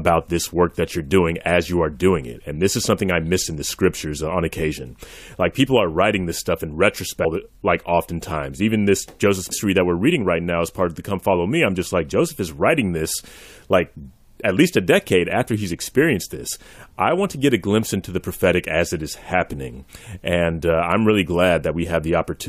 about this work that you're doing as you are doing it. And this is something I miss in the scriptures on occasion. Like people are writing this stuff in retrospect the like oftentimes. Even this Joseph Smith history that we're reading right now as part of the Come Follow Me, I'm just like Joseph is writing this like at least a decade after he's experienced this. I want to get a glimpse into the prophetic as it is happening. And uh, I'm really glad that we have the